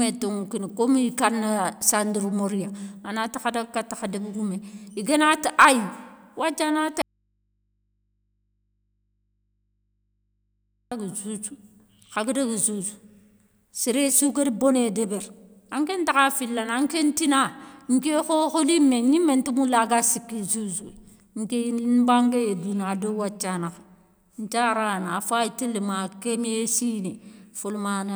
tonŋou nkineyi, komi ikana sandarmoriya, anati kha daga kati kha débégoumé, iganati ayi, wathia anati daga juge, khaga daga juge, séréssou gari boné débéri anké ntakha filana, anké ntina, nké khokholinmé gnimé nta moula ga siki juge, nké mbangayé douna ado wathia nakha, nthiarana afay télé ma kémé siné folamané